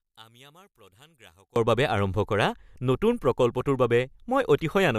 আমি আমাৰ প্ৰধান গ্ৰাহকৰ বাবে আৰম্ভ কৰা নতুন প্ৰকল্পটোৰ বাবে মই অতিশয়